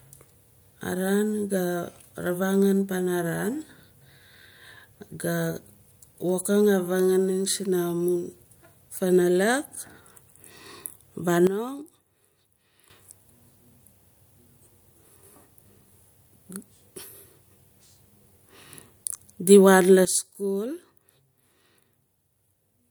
Araan ga vavagun panaran go wokang a vanganang si na mun vanalak vanong di wan la skul